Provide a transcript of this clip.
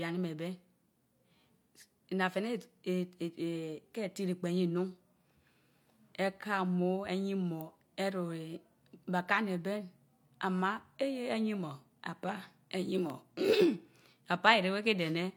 bia ni me ben una fe ne ee ke ti ri lpen ye inun e ka amo eyimor, ere bé ka ni selben, amaa eeyeh! eyimor ere bé ka ni eben amaa eeyeh! eyimor apaa eyimor clearsturont apaa iriwé ké de ne?